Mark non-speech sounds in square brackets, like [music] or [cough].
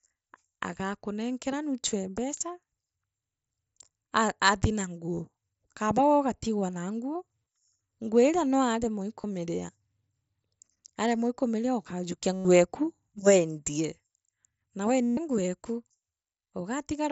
aagakunenkera nuchu eembecha [hesitation] aa aathi na nguu, kaaba gwogatiwa na nguu, nguu iria no aremwe ii kumiria. aremwa ii kumiria ukajukia nguu eku [noise] wendie na wendia nguu eku, ugatigarwa